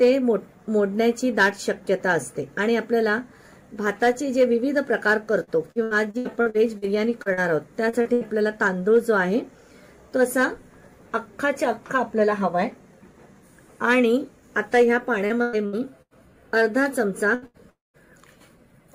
ते मोडण्याची दाट शक्यता असते आणि आपल्याला भाताचे जे विविध प्रकार करतो किंवा आज जी आपण व्हेज बिर्याणी करणार आहोत त्यासाठी आपल्याला तांदूळ जो आहे तो असा अख्खाच्या अख्खा आपल्याला हवाय आणि आता ह्या पाण्यामध्ये मी अर्धा चमचा